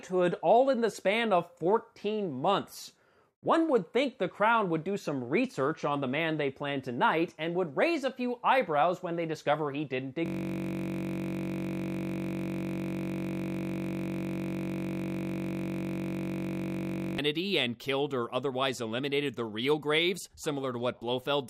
knighthood all in the span of 14 months? One would think the Crown would do some research on the man they plan to knight and would raise a few eyebrows when they discover he didn't identity and killed or otherwise eliminated the real Graves, similar to what Blofeld